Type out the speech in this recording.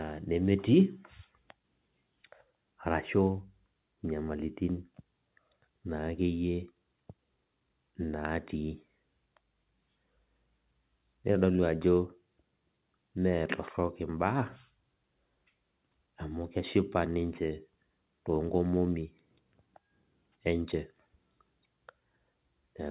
nemetii, arashu nyamalitin na akeyie natii. Nitodolu ajo metorrok imbaa, amu keshipa ninche tonkomomi enche. Neeku